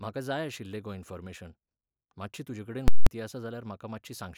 म्हाका जाय आशिल्लें गो इनफॉर्मेशन. मात्शी तुजे कडेन माहिती आसा जाल्या म्हाका मात्शी सांगशी?